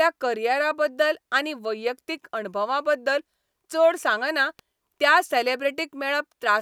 करियरा बद्दल आनी वैयक्तीक अणभवां बद्दल चड सांगना त्या सॅलेब्रिटीक मेळप